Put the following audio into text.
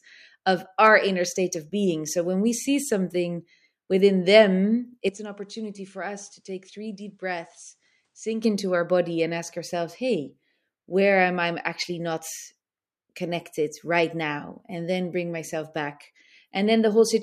of our inner state of being. So when we see something within them, it's an opportunity for us to take three deep breaths, sink into our body, and ask ourselves, hey, where am I actually not connected right now? And then bring myself back. And then the whole